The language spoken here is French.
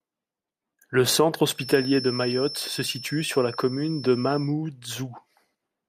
Le centre hospitalier de Mayotte se situe sur la commune de Mamoudzou.